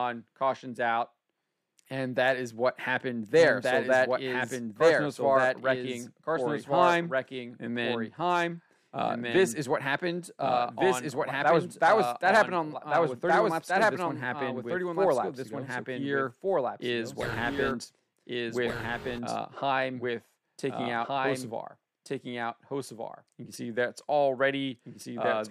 on, cautions out. And that is what happened there. So that is Carson Hocevar wrecking Corey Heim. And then uh, this is what happened uh, on that was that was that happened on uh, with 31 laps ago. This one happened with four laps ago. So here is what happened with uh, Heim taking out Hocevar. You can see that's